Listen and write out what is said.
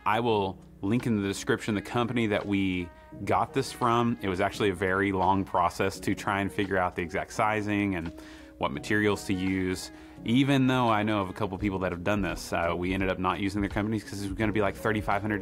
I will link in the description the company that we got this from. It was actually a very long process to try and figure out the exact sizing and what materials to use. Even though I know of a couple people that have done this, uh, we ended up not using their companies because it was going to be like $3,500